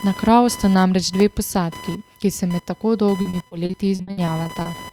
Na krovu sta namreč dve posadki, ki se med tako dolgimi poleti izmenjavata.